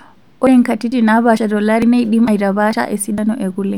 Ore nkatitin naapasha tolari neidim aitapasha esidano ekule.